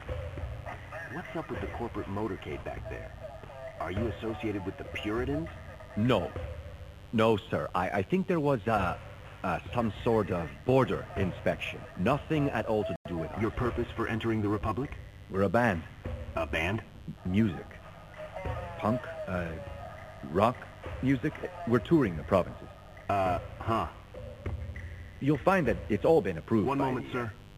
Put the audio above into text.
What's up with the corporate motorcade back there? Are you associated with the Puritans? No. No, sir. I, I think there was, uh uh, some sort of border inspection. Nothing at all to do with us. Your purpose for entering the Republic? We're a band. A band? M music. Punk, uh, rock music. We're touring the provinces. Uh, huh. You'll find that it's all been approved One moment, sir.